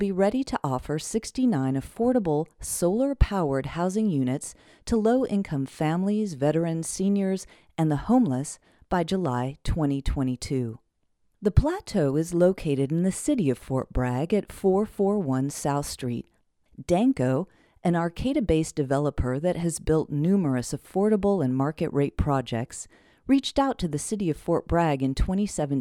be ready to offer 69 affordable solar powered housing units to low income families, veterans, seniors, and the homeless by July 2022. The plateau is located in the city of Fort Bragg at 441 South Street. Danco, an Arcata based developer that has built numerous affordable and market rate projects, reached out to the city of Fort Bragg in 2017